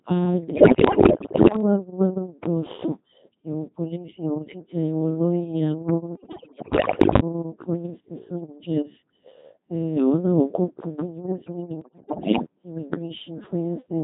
paa deɛ a, nka adwuma no dɔɔso, nyinaa nnwuma nnwuma no, yɛwɔ police, soldier, wɔa wɔkɔ po, businessmen and women, immigration, fire